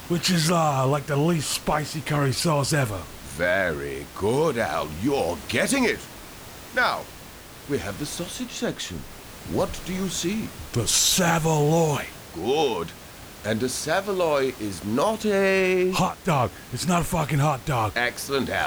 which is uh, like the least spicy curry sauce ever. Very good, Al. You're getting it. Now, we have the sausage section. What do you see? The saveloy. Good. And a saveloy is not a hot dog. It's not a fucking hot dog. Excellent, Al.